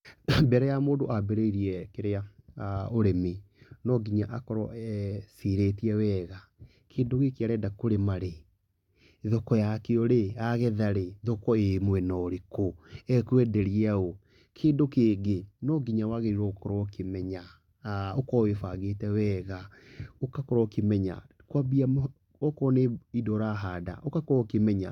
Mbere ya mũndũ mbĩrĩirie kĩrĩa, ũrĩmi, no nginya akorwo ecirĩtie wega. Kĩndũ gĩkĩ arenda kũrĩmarĩ, thoko yakĩo ĩ, agethaĩ, thoko ĩ mwena ũrĩkũ. Agethaĩ, ekwenderia ũ? Kĩndũ kĩngĩ, no nginya wagĩrĩrwo gũkorwo ũkĩmenya, ũkorwo wĩbangĩte wega, ũkorwo ũkĩmenya, kwambia, akorwo nĩ indo ũrahanda, ũgakorwo ũkĩmenya,